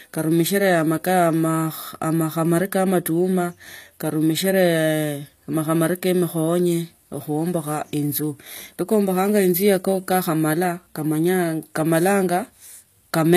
kammishile amaishamasa ka amatuma kanimishile amakhamara kie mikhonyo khumbokha inzu. kekho ombokha inzu diye kamala